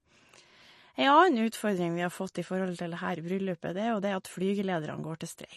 Ei annen utfordring vi har fått i forhold til det her bryllupet, det er jo det at flygelederne går til